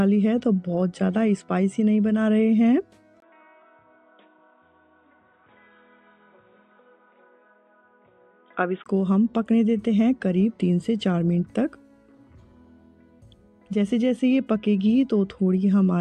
डाली है तो बहुत ज़्यादा स्पाइसी नहीं बना रहे हैं अब इसको हम पकने देते हैं करीब तीन से चार मिनट तक जैसे जैसे ये पकेगी तो थोड़ी हमारी